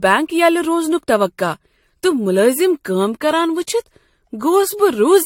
Bank یلہٕ روزنک توقع تہٕ ملٲزم کٲم کران وچھتھ گوس بہ رُوزِتھ۔